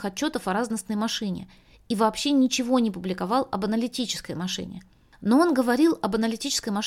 отчетов о разностной машине – и вообще ничего не публиковал об аналитической машине. Но он говорил об аналитической машине